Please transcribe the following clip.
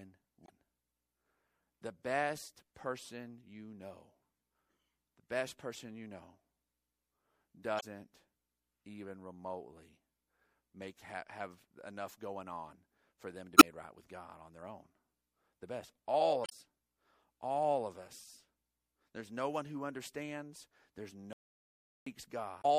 one. The best person you know, the best person you know, doesn't even remotely make ha- have enough going on for them to right with God on their own. The best. All us. All of us. There's no one who understands. There's no seeks God. All